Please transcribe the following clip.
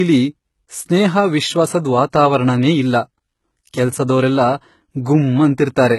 ಸ್ನೇಹ, ವಿಶ್ವಾಸದ್ ವಾತಾವರಣನೇ ಇಲ್ಲ. ಕೆಲ್ಸದೋರೆಲ್ಲ ಗುಮ್ಮ್ ಅಂತಿರ್ತಾರೆ.